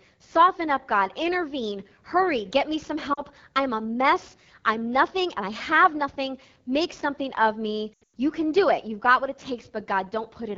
Soften up, God. Intervene. Hurry. Get me some help. I'm a mess. I'm nothing and I have nothing. Make something of me. You can do it. You've got what it takes, but God, don't put it